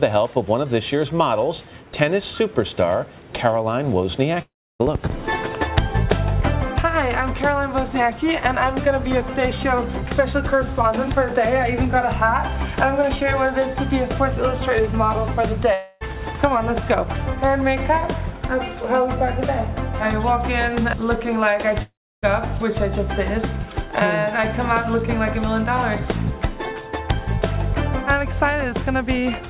the help of one of this year's models, tennis superstar Caroline Wozniacki. a look. Hi, I'm Caroline Wozniacki, and I'm going to be your Today Show special correspondent for the day. I even got a hat, and I'm going to show you what it is to be a Sports Illustrated model for the day. Come on, let's go. Hair and makeup, that's how we start today. I walk in looking like I up, which I just did, hmm. and I come out looking like a million dollars. I'm excited, it's gonna be